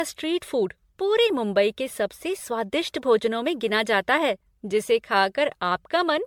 street food पूरे मुंबई के सबसे स्वादिष्ट भोजनों में गिना जाता है जिसे खा कर आपका मन